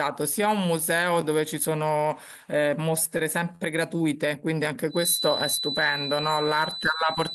sia un museo dove ci sono eh, mostre sempre gratuite, quindi anche questo è stupendo, no? L'arte alla portata di